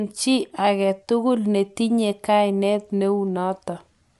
chii age tugul ne tinyei kainet neu noto